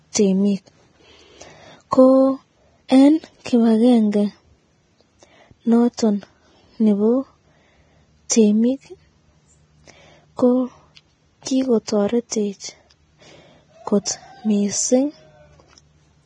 temik, ko eng kibakenge noton nebo temik ko kikotoretech kot mising